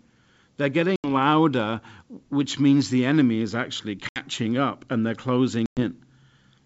They're getting louder, which means the enemy is actually catching up and they're closing in.